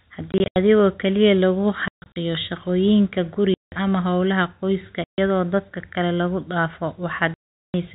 Hadi adigo kaliya lagugu xarqiyo shaqoyinka guriga adhigo kaliya ah ama howlaha qoyska ,iyadho dadka lagu dafo waxad daremesa